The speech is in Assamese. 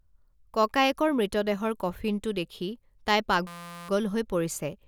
ককায়েকৰ মৃতদেহৰ কফিনটো দেখি তাই পাগল হৈ পৰিছে